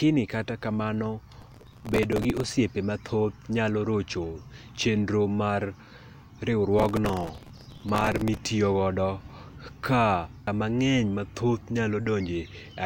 Lakini kata kamano, bedo gi osiepe mathoth nyalo rocho chenro mar riwruogno mar mitiyo godo ka mang'eny mathoth nyalo donjo e